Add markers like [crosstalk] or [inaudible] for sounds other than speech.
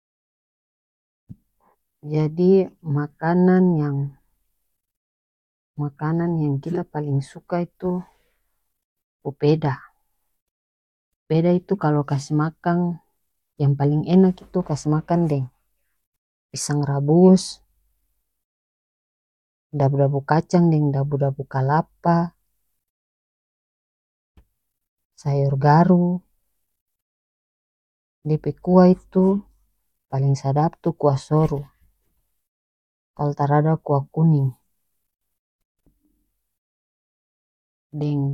[noise] jadi makanan yang makanan yang kita paleng suka itu popeda poeda itu kalo kas makang yang paleng enak [noise] kas makang deng pisang rabus dabu dabu kacang deng dabu dabu kalapa [noise] sayor garu dia pe kuah itu paleng sadap itu kuah soru [noise] kalo tarada kuah kuning [noise] deng